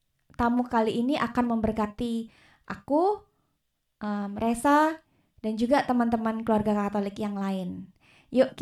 tamu kali ini akan memberkati aku, um, Reza, dan juga teman-teman keluarga Katolik yang lain. Yuk